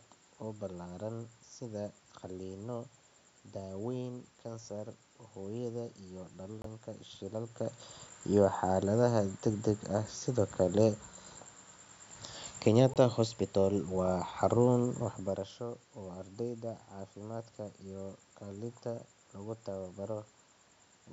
ballaaran sida qalliinka, daaweynta kansarka, daryeelka hooyada iyo dhallaanka, xaaladaha degdegga ah iyo shilalka. Kenyatta National Hospital sidoo kale waa xarun waxbarasho oo ay ku tababartaan ardayda caafimaadka,